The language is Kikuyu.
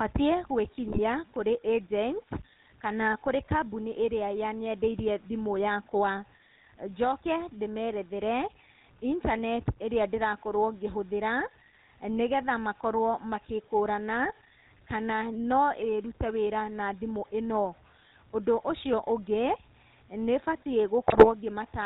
Batiĩ gwĩkinyia kũrĩ agents kana kũrĩ kambuni ĩrĩa yanyendeirie thimũ yakwa. Njoke ndĩmerethere internet ĩrĩa ndĩrakorwo ngĩhũthĩra, nĩgetha makorwo magĩkũrana kana no ĩrute wĩra na thimũ ĩno. Ũndũ ũcio ũngĩ nĩbatiĩ gũkorwo ngĩmatarĩria